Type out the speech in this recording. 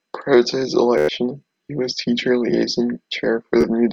Prior to his election, he was teacher liaison chair for the New